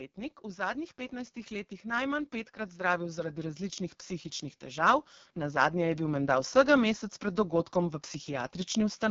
odvetnik, v zadnjih petnajstih letih najmanj petkrat zdravil zaradi različnih psihičnih težav, nazadnje je bil menda vsega mesec pred dogodkom v psihiatrični